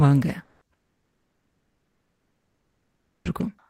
வாங்க இருக்கோம்